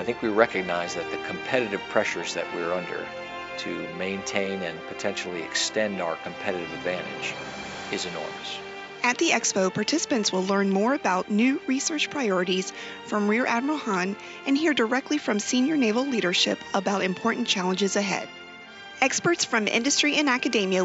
I think we recognize that the competitive pressures that we're under to maintain and potentially extend our competitive advantage is enormous. At the expo, participants will learn more about new research priorities from Rear Admiral Hahn and hear directly from senior naval leadership about important challenges ahead. Experts from industry and academia